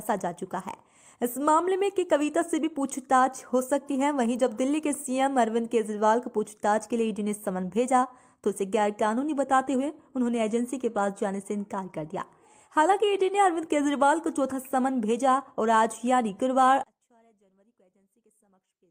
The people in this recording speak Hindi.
कसा जा चुका है इस मामले में कि कविता से भी पूछताछ हो सकती है वहीं जब दिल्ली के सीएम अरविंद केजरीवाल को पूछताछ के लिए ईडी e ने समन भेजा तो उसे गैरकानूनी बताते हुए उन्होंने एजेंसी के पास जाने से इनकार कर दिया हालांकि ईडी e ने अरविंद केजरीवाल को चौथा समन भेजा और आज यानी गुरुवार अठारह जनवरी को एजेंसी के समक्ष पेश होने